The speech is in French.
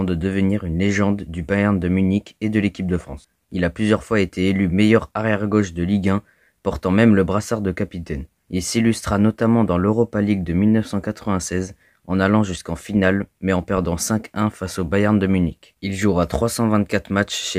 de devenir une légende du Bayern de Munich et de l'équipe de France. Il a plusieurs fois été élu meilleur arrière-gauche de Ligue 1, portant même le brassard de capitaine. Il s'illustra notamment dans l'Europa League de 1996 en allant jusqu'en finale, mais en perdant 5-1 face au Bayern de Munich. Il jouera 324 matchs chez